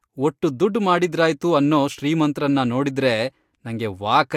ಒಟ್ಟು ದುಡ್ಡ್ ಮಾಡಿದ್ರಾಯ್ತು ಅನ್ನೋ ಶ್ರೀಮಂತ್ರನ್ನ ನೋಡ್ದ್ರೆ ನಂಗೆ ವಾಕರಿಕೆ